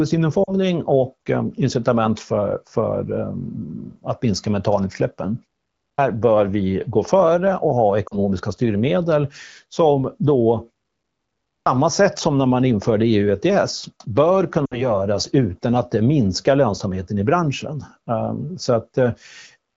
koldioxidinfångning och eh, incitament för, för eh, att minska metanutsläppen. Där bör vi gå före och ha ekonomiska styrmedel som då samma sätt som när man införde EU ETS bör kunna göras utan att det minskar lönsamheten i branschen. Så att